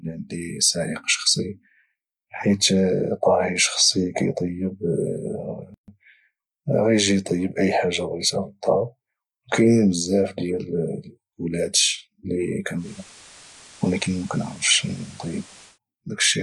عندي سائق شخصي حيت طاهي شخصي كيطيب غاجدي يطيب اي حاجة بغيتها في الدار وكاينين بزاف ديال الاكلات اللي كنبغيها ولكن مكنعرفش نطيبها داكشي